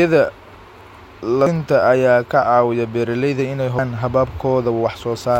la-talinta ayaa ka caawiya beeralayda inay horumariyaan hababkooda wax-soo-saar.